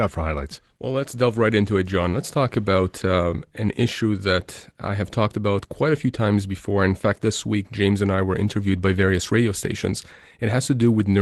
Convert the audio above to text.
got for highlights? Well, let's delve right into it, John. Let's talk about um, an issue that I have talked about quite a few times before. In fact, this week, James and I were interviewed by various radio stations. It has to do with